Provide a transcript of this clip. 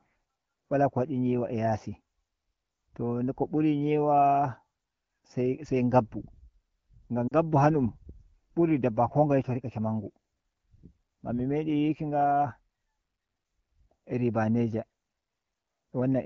wala ko wadi nyiwa a yasi to ni ko buri nyiwa se se ngambu ngam ngambu ha ‘yum buri dabba k ngaye to rikake mangu ngami medi yiki nga river Niger wanan